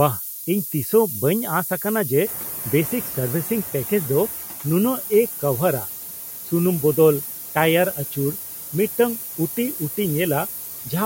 ᱵᱟᱦ! ᱤᱧ ᱛᱤᱥᱦᱚᱸ ᱵᱟᱹᱧ ᱟᱸᱥ ᱟᱠᱟᱱᱟ ᱡᱮ ᱵᱮᱥᱤᱠ ᱥᱟᱨᱵᱷᱤᱥᱤᱝ ᱯᱮᱠᱮᱡᱽ ᱫᱚ ᱱᱩᱱᱟᱹᱜᱼᱮ ᱠᱚᱵᱷᱟᱨᱟᱼᱥᱩᱱᱩᱢ ᱵᱚᱫᱚᱞ, ᱴᱟᱭᱟᱨ ᱟᱹᱪᱩᱨ, ᱢᱤᱫᱴᱟᱝ ᱩᱴᱤ ᱩᱴᱤᱭ ᱧᱮᱞᱟ ᱾ ᱡᱟᱦᱟ